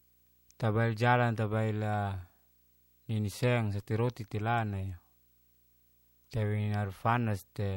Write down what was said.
tabail jalan, tabail'a niniseng sa tei roti'te la nai kaweniarfanas'te